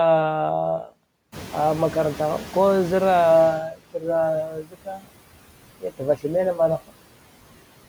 a a makarantaho ko zra thra zkka ya thath mena bala ha